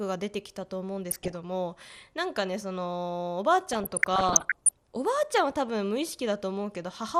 が出てきたと思うんですけどもなんかねそのおばあちゃんとかおばあちゃんは多分無意識だと思うけど母